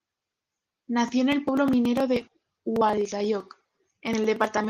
Nació en el pueblo minero de Hualgayoc, en el departamento